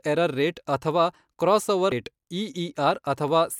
error rate ಅಥವಾ cross over rate EER ಅಥವಾ